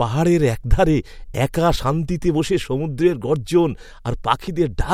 পাহাড়ের একধারে একা শান্তিতে বসে সমুদ্রের গর্জন আর পাখিদের ডাক